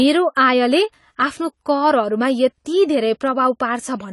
मेरो आयले आफ्नो करहरूमा यति धेरै प्रभाव पार्छ